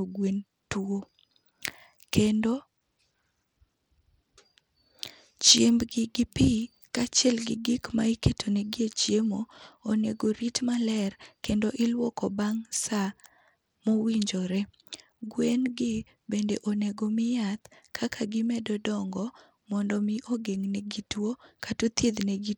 gwen tuo. Kendo pause chiembgi gi pii, kaachiel gi gik ma iketonigie chiemo onego orit maler kendo iluoko bang' saa mowinjore. Gwen gi bende onego omii yath kaka gimedo dongo mondo omi ogeng' negi tuo kata othiedhnigi